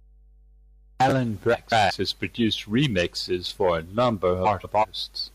Alan Braxe has produced remixes for a number of artists.